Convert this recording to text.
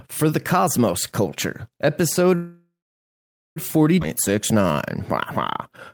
for the Cosmos Culture, episode 42.69.